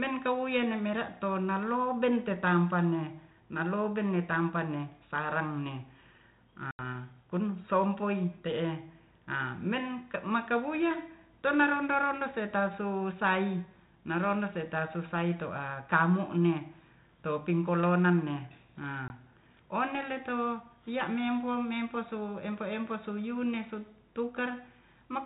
menkawuian na mera'tonaloben tetampanne nalobetampanne sarangne a kunsompoi te'e a men makawuia tona rondo-rondo setasusai narondo setasusai toa kamu'ne tupingkunolan ne a one leto hiya mempo-mempo su empo-empo suyune sutukar